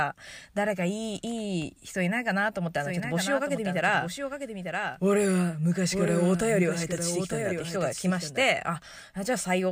か、誰かいい、いい人いないかなと思って、あの、ちょっと募集をかけてみたら、俺は昔からお便りを配達してきたんだって人が来まして、あ、じゃあ採用